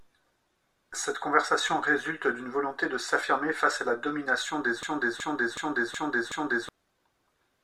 Cette conversion résulte d'une volonté de s'affirmer face à la domination des